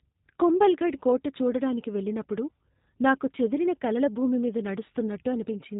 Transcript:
కుంభల్ఘఢ్ కోట చూడడానికి వెళ్ళినప్పుడు, నాకు చెదిరిన కలల భూమి మీద నడుస్తున్నట్టు అనిపించింది.